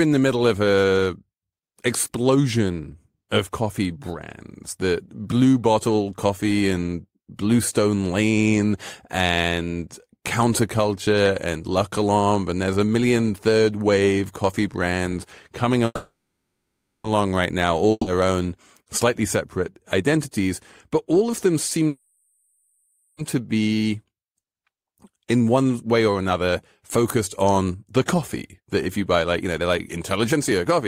in the middle of a explosion of coffee brands the blue bottle coffee and bluestone lane and counterculture and La Colombe, and there's a million third wave coffee brands coming along right now, all with their own slightly separate identities, but all of them seem to be in one way or another focused on the coffee that if you buy like you know they're like intelligentsia coffee